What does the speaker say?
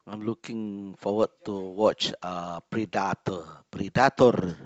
I'm looking forward to watch uh Predator Predator